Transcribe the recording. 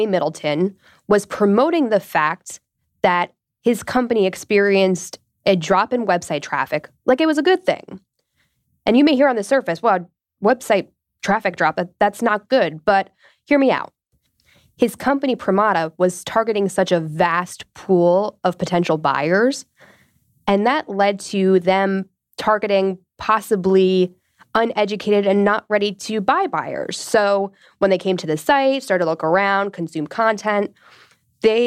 Middleton, was promoting the fact that his company experienced a drop in website traffic like it was a good thing. And you may hear on the surface, "Well, website traffic drop, that's not good, but hear me out. His company, Pramata, was targeting such a vast pool of potential buyers, and that led to them targeting possibly uneducated and not ready to buy buyers. So when they came to the site, started to look around, consume content, they